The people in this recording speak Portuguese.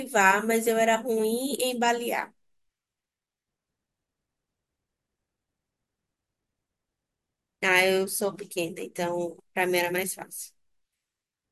esquivar, mas eu era ruim em balear. Ah, eu sou pequena, então pra mim era mais fácil.